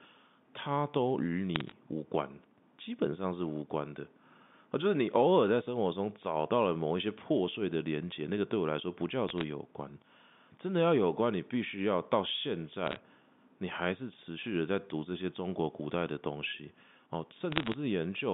它都与你无关，基本上是无关的。啊，就是你偶尔在生活中找到了某一些破碎的连接，那个对我来说不叫做有关。真的要有关，你必须要到现在，你还是持续的在读这些中国古代的东西。哦，甚至不是研究